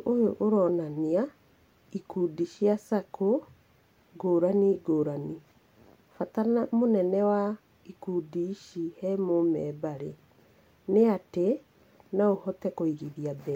ũyũ ũronania ikundi cia SACCO ngũrani ngũrani. Bata mũnene wa ikundi ici he mũmemba-rĩ, nĩ atĩ, no ũhote kũigĩthia